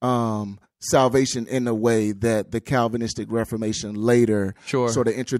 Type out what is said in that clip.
um, salvation in a way that the Calvinistic Reformation later sure. sort of